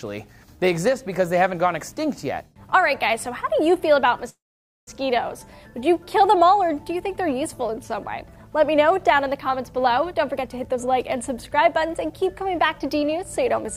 actually. They exist because they haven't gone extinct yet. All right, guys, so how do you feel about mosquitoes? Would you kill them all or do you think they're useful in some way? Let me know down in the comments below. Don't forget to hit those like and subscribe buttons and keep coming back to DNews so you don't miss